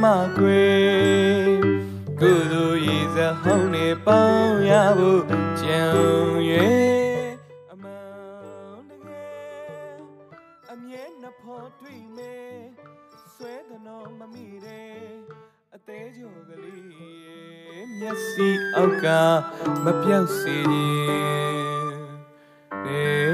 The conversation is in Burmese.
မကွယ်ကိုယ်လိုရည်စဟောင်းနေပေါင်းရဖို့ကြံရွယ်အမှန်တကယ်အမြဲနှဖို့တွေ့မယ်ဆွဲသနောမမိတဲ့အသေးကြော်ကလေးရဲ့မျက်စိအောက်ကမပြောက်စေရင်